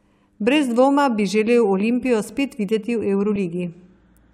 Brez dvoma bi želel Olimpijo spet videti v evroligi.